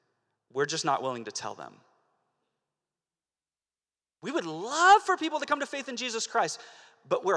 we're just not willing to tell them. We would love for people to come to faith in Jesus Christ, but we're